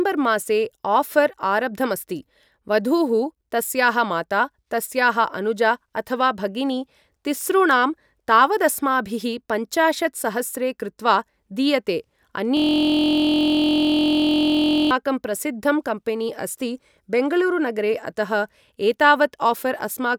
मासे आफ़र् आरब्धमस्ति वधूः तस्याः माता तस्याः अनुजा अथवा भगिनी तिसॄणां तावदस्माभिः पञ्चाशत् सहस्रे कृत्वा दीयते अन्येषां अस्माकं प्रसिद्धं कम्पेनि अस्ति बेङ्गलूरु नगरे अतः एतावत् आफ़र् अस्माकं